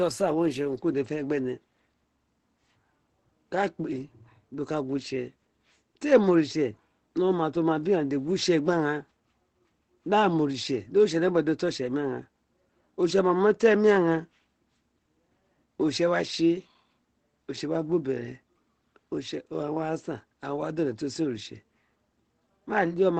osa owun re tsi ore urem dede fenefene gb ene de edon kpe di̱ o ka gu wi itse to ēē mi oritse no oma ti oma bi gu wo itse gbaghaan di a mi oritse di oritse nebuwe do emi ghaan oritse ma ma ewo̱ to emi ghaan oritse wa tse oritse wa gbo ubere oritse wa tse awa san gba da one tro ka sen oritse ma le oma